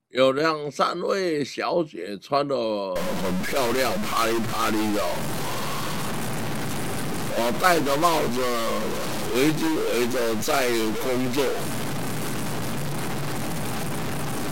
有两三位小姐穿的很漂亮，啪里啪里的，我戴着帽子，围巾围着在工作。